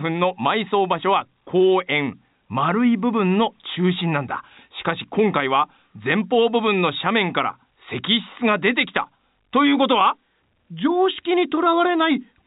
墳の埋葬場所は後円丸い部分の中心なんだしかし今回は前方部分の斜面から石室が出てきたということは常識にとらわれない